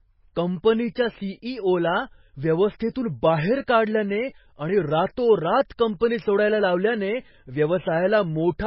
कंपनीच्या सी.ई.ओ.ला व्यवस्थेतून बाहेर काढल्याने आणि रातोरात कंपनी सोडायला लावल्याने व्यवसायाला मोठा